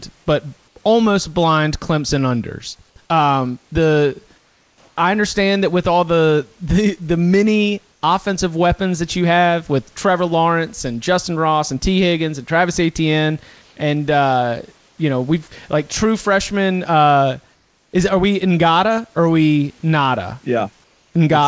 but almost blind Clemson unders. Um, the I understand that with all the the the many offensive weapons that you have with Trevor Lawrence and Justyn Ross and Tee Higgins and Travis Etienne and uh, you know we've like true freshman Uh, is are we Ngata or are we Nada? Yeah. Ngata,